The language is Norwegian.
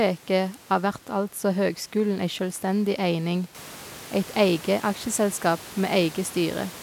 veke av vert altså høgskulen ei sjølvstendig eining, eit eige aksjeselskap med eige styre.